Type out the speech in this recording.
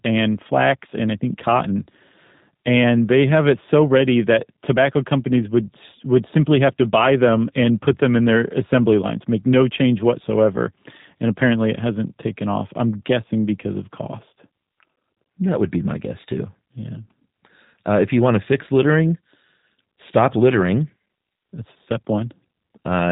and flax and I think cotton and they have it so ready that tobacco companies would would simply have to buy them and put them in their assembly lines, make no change whatsoever. And apparently, it hasn't taken off. I'm guessing because of cost. That would be my guess too. Yeah. Uh, if you want to fix littering, stop littering. That's step one. Uh,